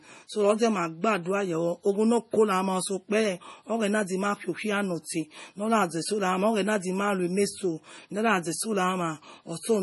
magba dua'a yo wo ogho lokora ma' use ukpere oghena zema khokha lo itse loza soya ma oghena zima rume so lokhaze so yama oso